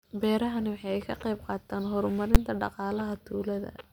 Beerahani waxa ay ka qayb qaataan horumarinta dhaqaalaha tuulada.